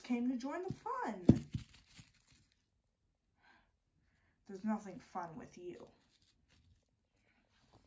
came to join the fun. There's nothing fun with you.